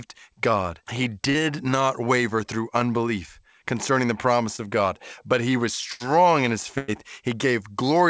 God, he did not waver through unbelief concerning the promise of God. But he was strong in his faith. He gave glory